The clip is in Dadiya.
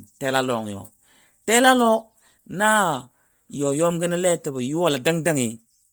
tɛLa Lɔjɨ yo. TɛLaLɔ na- yɔ yɔm gənəLɛ jəbɔ yʊwali.